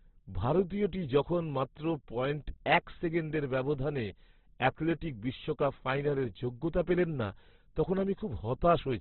ভারতীয়টি যখন মাত্র পয়েন্ট এক সেকেণ্ডের ব্যবধানে অ্যাথলেটিক বিশ্বকাপ ফাইনালের যোগ্যতা পেলেন না, তখন আমি খুব হতাশ